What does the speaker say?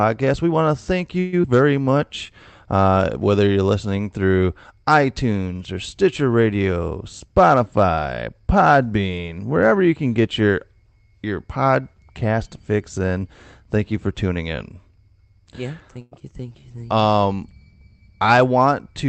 podcast, we want to thank you very much. Uh, whether you're listening through iTunes or Stitcher Radio, Spotify, Podbean, wherever you can get your your podcast fix in, thank you for tuning in. Yeah, thank you, thank you, thank you. Um, I want